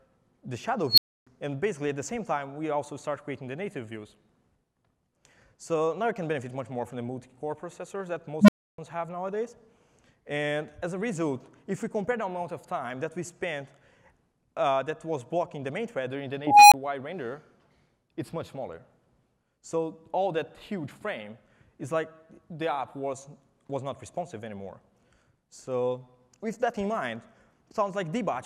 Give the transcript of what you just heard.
the shadow and basically at the same time, we also start creating the native views. So now you can benefit much more from the multi-core processors that most phones have nowadays. And as a result, if we compare the amount of time that we spent uh, that was blocking the main thread during the native UI render, it's much smaller. So all that huge frame is like the app was, was not responsive anymore. So with that in mind, sounds like debatching